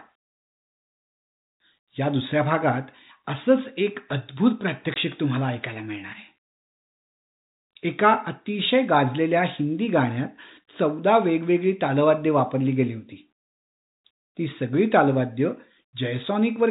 या दुसऱ्या भागात असंच एक अद्भुत प्रात्यक्षिक तुम्हाला ऐकायला मिळणार आहे एका अतिशय गाजलेल्या हिंदी गाण्यात चौदा वेगवेगळी तालवाद्य वापरली गेली होती ती सगळी तालवाद्य जयसॉनिकवर